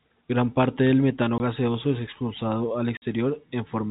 Gran parte del metano gaseoso es expulsado al exterior en forma